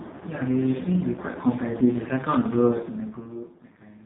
ya they think they quite competitive they cycle on the road in a group that kind